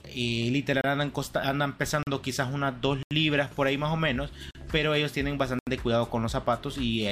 eh, literal andan, pesando quizás unas 2 libras por ahí más o menos, pero ellos tienen bastante cuidado con los zapatos y